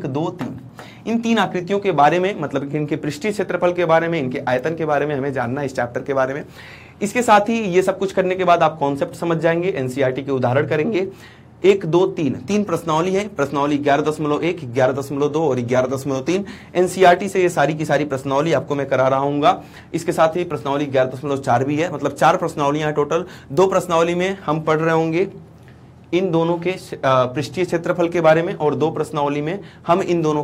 दो तीन इन तीन आकृतियों के बारे में मतलब कि इनके पृष्ठीय क्षेत्रफल के बारे में इनके आयतन के बारे में हमें जानना है इस चैप्टर के बारे में इसके साथ ही ये सब कुछ करने के बाद आप कॉन्सेप्ट समझ जाएंगे एनसीईआरटी e के उदाहरण करेंगे एक दो तीन तीन प्रश्नावली है प्रश्नावली ग्यारह दशमलव एक ग्यारह दशमलव दो और ग्यारह दशमलव तीन एन e से ये सारी की सारी प्रश्नावली आपको मैं करा रहा हूँ इसके साथ ही प्रश्नावली ग्यारह दशमलव चार भी है मतलब चार प्रश्नावलियाँ हैं टोटल दो प्रश्नावली में हम पढ़ रहे होंगे इन दोनों के पृष्ठीय क्षेत्रफल के बारे में और दो प्रश्नावली में हम इन दोनों